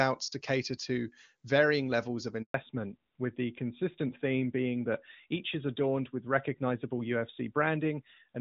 outs to cater to varying levels of investment with the consistent theme being that each is adorned with recognizable UFC branding and